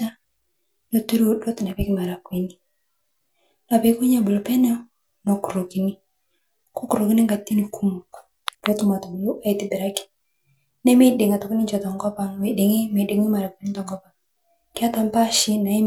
noturi udot nepiki maragweni kore payie ekonyi abulu peneu nokurokini ,kokurokini katitin kumook potum atubulo aitobiraki nemeidin'gi atoki ninche tokopang' meding meding maragweni tokopang keataa mpaashi naimi